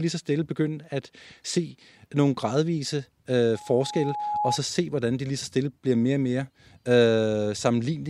lige så stille begynde at se nogle gradvise øh, forskelle, og så se, hvordan de lige så stille bliver mere og mere øh, sammenlignelige